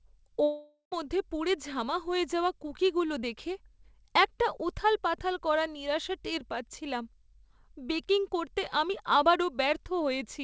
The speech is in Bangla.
মধ্যে পুড়ে ঝামা হয়ে যাওয়া কুকিগুলো দেখে একটা উথালপাথাল করা নিরাশা টের পাচ্ছিলাম। বেকিং করতে আমি আবারও ব্যর্থ হয়েছি।